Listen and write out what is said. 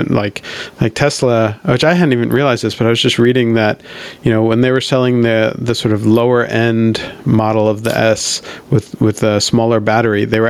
like like Tesla, which I hadn't even realized this, but I was just reading that, you know, when they were selling the the sort of lower end model of the S, with with a smaller battery. They were